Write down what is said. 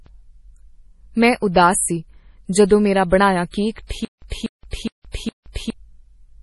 ਮੈਂ ਉਦਾਸ ਸੀ ਜਦੋਂ ਮੇਰਾ ਬਣਾਇਆ ਕੇਕ ਠੀਕ